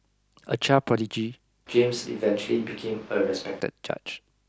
a child prodigy James eventually became a respected judge